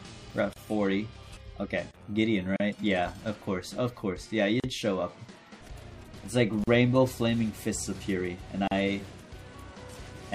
We're at 40. Okay, Gideon, right? Yeah, of course, of course. Yeah, you'd show up. It's like Rainbow Flaming Fists of Fury, and I